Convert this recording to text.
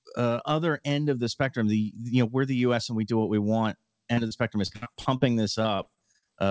uh, other end of the spectrum, the you know we're the U.S. and we do what we want. End of the spectrum is kind of pumping this up